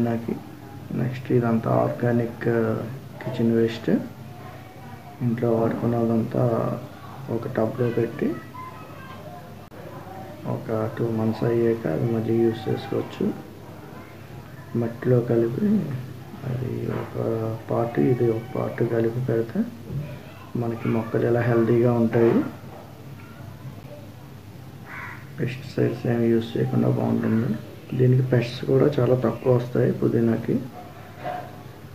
పుదీనాకి next ఇదంతా organic kitchen waste ఇంట్లో వాడుకున్న వాళ్ళంతా ఒక టబ్లో పెట్టి ఒక టూ మంత్స్ అయ్యాక అది మళ్ళీ యూస్ చేసుకోవచ్చు మట్టిలో కలిపి అది ఒక పార్ట్ ఇది ఒక పార్ట్ కలిపి పెడితే మనకి మొక్కలు ఎలా హెల్దీగా ఉంటాయి పెస్టిసైడ్స్ ఏమి యూస్ చేయకుండా బాగుంటుంది దీనికి పెస్ట్స్ కూడా చాలా తక్కువ వస్తాయి పుదీనాకి